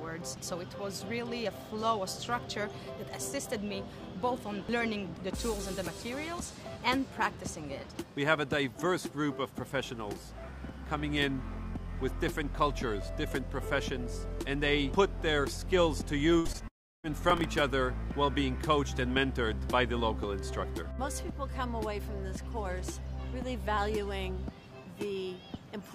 So it was really a flow, a structure that assisted me both on learning the tools and the materials and practicing it. We have a diverse group of professionals coming in with different cultures, different professions, and they put their skills to use learn from each other while being coached and mentored by the local instructor. Most people come away from this course really valuing the